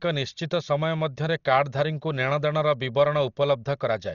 ଏକ ନିଶ୍ଚିତ ସମୟ ମଧ୍ୟରେ କାର୍ଡଧାରୀଙ୍କୁ ନେଣ ଦେଣର ବିବରଣ ଉପଲବ୍ଧ କରାଯାଏ ।